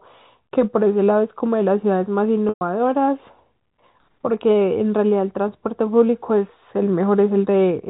que por ese lado es como de las ciudades más innovadoras. porque en realidad el transporte público es el mejor, es el de